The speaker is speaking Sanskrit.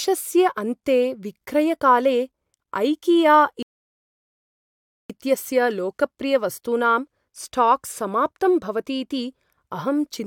वर्षस्य अन्ते विक्रयकाले ऐकिया इत्यस्य लोकप्रियवस्तूनां स्टाक् समाप्तं भवतीति अहं